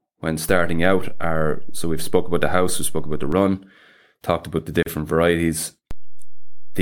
when starting out are so we've spoke about the house, we spoke about the run, talked about the different varieties,